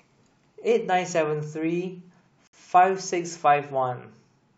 eight nine seven three five six five one